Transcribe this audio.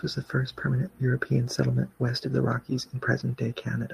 was the first permanent European settlement west of the Rockies in present-day Canada.